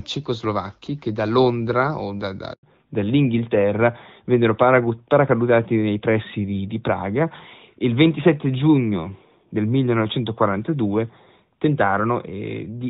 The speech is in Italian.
cecoslovacchi che da Londra o da, da, dall'Inghilterra vennero paracadutati nei pressi di, di Praga il 27 giugno del 1942 tentarono eh, di